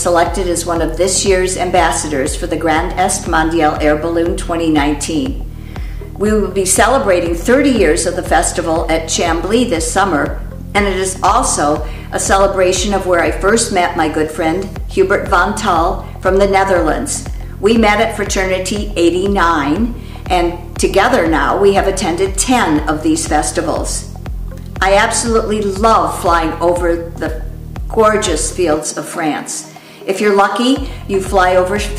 selected as one of this year's ambassadors for the Grand Est Mondial Air Balloon 2019. We will be celebrating 30 years of the festival at Chambley this summer, and it is also a celebration of where I first met my good friend Hubert van Tal from the Netherlands. We met at Fraternity 89, and Together now, we have attended 10 of these festivals. I absolutely love flying over the gorgeous fields of France. If you're lucky, you fly over